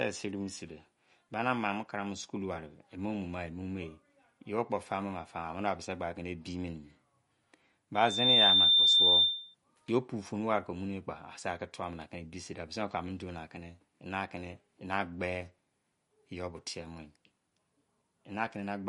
yo biisin be bani amaamo karamo skulu wari be yo kpo famu ma oyin ye ba zini yii mina kpo suo yo opu fun wari kọ mu kpo a bani bisi kpo akini